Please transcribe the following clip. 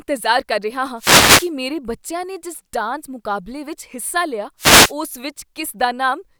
ਇੰਤਜ਼ਾਰ ਕਰ ਰਿਹਾ ਹਾਂ ਕੀ ਮੇਰੇ ਬੱਚਿਆਂ ਨੇ ਜਿਸ ਡਾਂਸ ਮੁਕਾਬਲੇ ਵਿੱਚ ਹਿੱਸਾ ਲਿਆ, ਉਸ ਵਿੱਚ ਕਿਸ ਦਾ ਨਾਮ